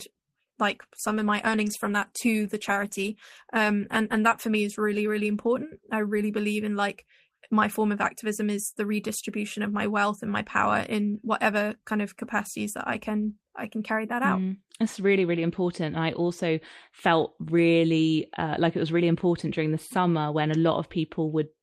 like some of my earnings from that to the charity. Um, and and that for me is really really important. I really believe in like my form of activism is the redistribution of my wealth and my power in whatever kind of capacities that I can I can carry that out. Mm, that's really, really important. I also felt really uh, like it was really important during the summer when a lot of people were